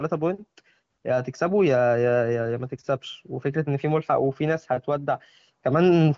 بوينت يا تكسبه يا يا يا يا ما تكسبش وفكرة ان في ملحق وفي ناس هتودع كمان في